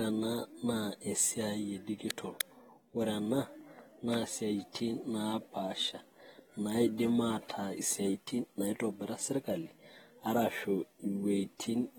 ena naa esiai e digital ore ena naa siaitin napaasha naidim ataa isiaitin naitobira sirkali arashu iwuejitin